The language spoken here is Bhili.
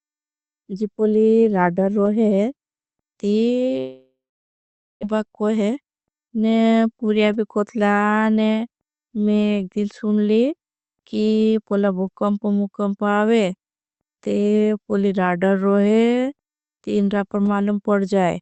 जी पोली राडर रोहे ती लोगबाग कोहे ने पुर्याभी कथला ने। में एक दिल सुनली की पोला भुकम्प भुकम्प आवे ते पोली राडर। रोहे ती इन रापर मालुम पड़ जाए